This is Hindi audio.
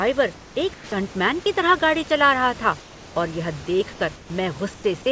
ड्राइवर एक स्टंटमैन की तरह गाड़ी चला रहा था और यह देख कर मैं गुस्से से